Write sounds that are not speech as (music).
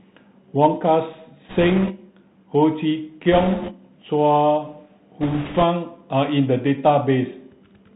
wong Kan (unintelligible) Seng Ho Chee Kong Chuang Hsueh Fang are in the database